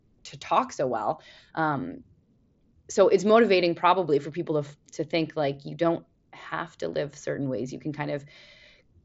to talk so well. Um, so it's motivating probably for people to to think like you don't have to live certain ways. You can kind of